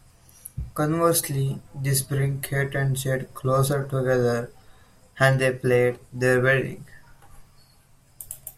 Conversely, this brings Kate and Jed closer together and they plan their wedding.